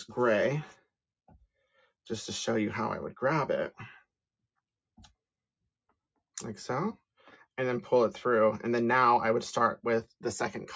gray, just to show you how I would grab it, like so and then pull it through. And then now I would start with the second